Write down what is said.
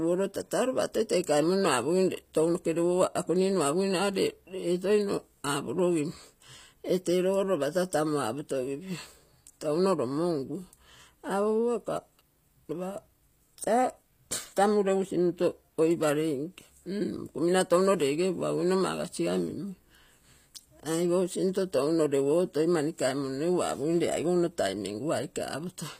tato lopa toi tege kaimonno apogim tounoke leguogo ako ninu apogim aga le e toi nno pologim. E tee logoro lopa ta tam u apotogipio. Touno lomonguo apogigu apo ako lopa ta tamu legu sinto oipaleinke m-mukumina touno lege puagogino muakogino mimmoi. Aigou sinto touno nno leguoge toi mani kaimonnu egu apogim le aigou nno taimengua aike apotogi.